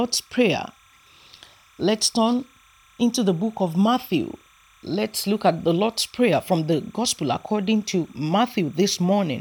Lord's Prayer. Let's turn into the book of Matthew. Let's look at the Lord's Prayer from the Gospel according to Matthew this morning,